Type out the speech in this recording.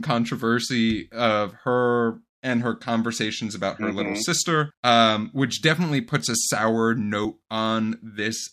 controversy of her and her conversations about her mm-hmm. little sister, um, which definitely puts a sour note on this